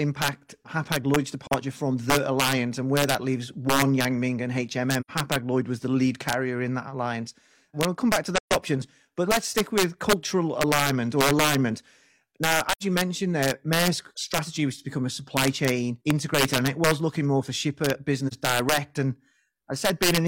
impact Hapag Lloyd's departure from the alliance and where that leaves One, Yang Ming, and HMM. Hapag Lloyd was the lead carrier in that alliance. we I'll come back to options, but let's stick with cultural alignment or alignment. Now, as you mentioned there, Maersk's strategy was to become a supply chain integrator, and it was looking more for shipper business direct. And I said being an